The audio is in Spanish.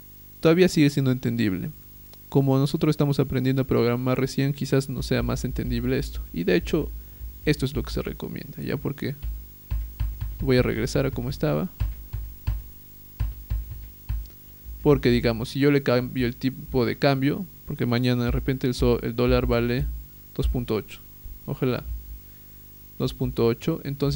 todavía sigue siendo entendible. Como nosotros estamos aprendiendo a programar recién, quizás no sea más entendible esto. Y de hecho, esto es lo que se recomienda, ya porque voy a regresar a como estaba. Porque digamos, si yo le cambio el tipo de cambio, porque mañana de repente el, dólar vale 2.8, ojalá 2.8, entonces